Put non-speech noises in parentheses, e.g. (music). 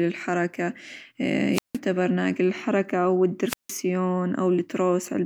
الحركة (hesitation) يعتبر ناقل الحركة، أو الدركسيون، أو -التروس- علبة